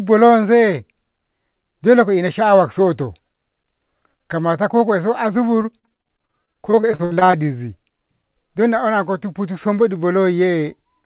bolo wanse dole ko ina sha'awassoto kamatako ko so Asubur ko akeso Lahdizi duk na onako tuffutus sumboɗi bolo wayye